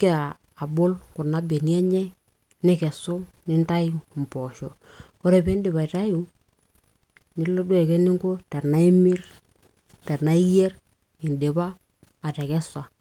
ingira abol kuna benia enye nikesu nintayu impoosho ore piindip aitayu nilo duo aiko eninko tenaa imirr tenaa iyierr indipa atekesa